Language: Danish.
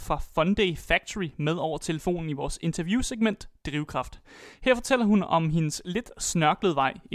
fra Funday Factory, med over telefonen i vores interviewsegment Drivkraft. Her fortæller hun om hendes lidt snørklede vej